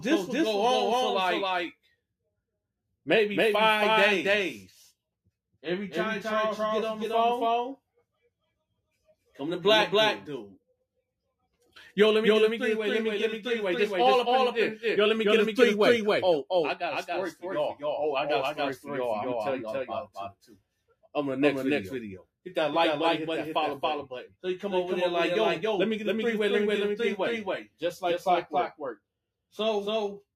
So this would go on for like maybe five days. Every time Charles would get on the phone, come the black dude. Yo, let me get a three way. Let me get a three way. Just all up in there. Yo, let me get a three way. Oh, I got a story for y'all. Oh, I got a story for y'all. I'm going to tell y'all about it too on the next video. Hit that like button, hit that follow button. So you come over there like, yo, let me get a three way. Let me get a three way. Just like clockwork. So,